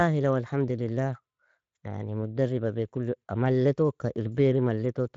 sahila و الحمد لله يعني متدربة بي كله malle toka irbiri malle tuton